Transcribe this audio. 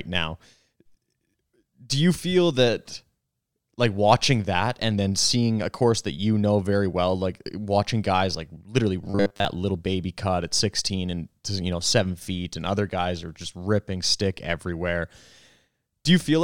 now. Do you feel that? like watching that and then seeing a course that you know very well, like watching guys like literally rip that little baby cut at 16 and you know seven feet, and other guys are just ripping stick everywhere. Do you feel